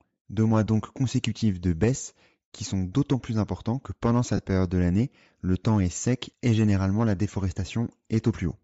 Deux mois donc consécutifs de baisse qui sont d'autant plus importants que pendant cette période de l'année, le temps est sec et généralement la déforestation est au plus haut.